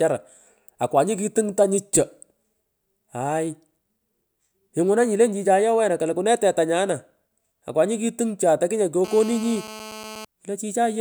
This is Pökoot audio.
akwanyi kitung tanyu cho aay ngalan pich ingunangi ileeju chichay ayo wena kalukune teta nyana akwanyi kituny cho atakinya kyokonunyi klo chichay